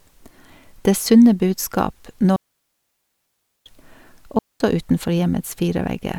Det sunne budskap når også utenfor hjemmets fire vegger.